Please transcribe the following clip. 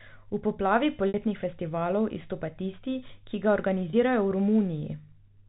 V poplavi poletnih festivalov izstopa tisti, ki ga organizirajo v Romuniji.